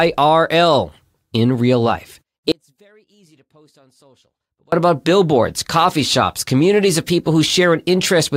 IRL in real life. It's what about billboards, coffee shops, communities of people who share an interest